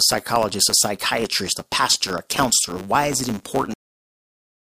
psychologist, a psychiatrist, a pastor, a counselor? Why is it important have